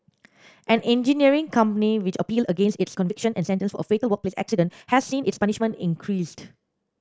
an engineering company which appealed against its conviction and sentence for a fatal workplace accident has seen its punishment increased